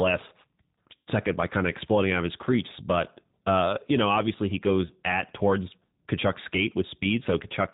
last second by kind of exploding out of his creeps, But uh, you know, obviously he goes at towards Tkachuk's skate with speed, so Tkachuk